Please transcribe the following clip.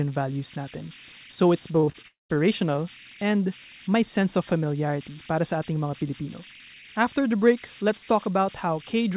values natin. So it's both aspirational and my sense of familiarity para sa ating mga Pilipino. After the break, let's talk about how